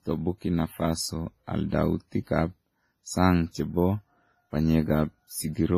Burkina Faso aldautikab sang che bo banyekab sigirok.